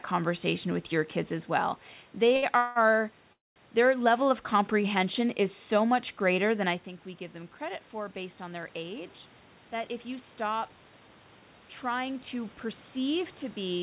conversation with your kids as well. They are. Their level of comprehension is so much greater than I think we give them credit for based on their age. That if you stop trying to perceive to be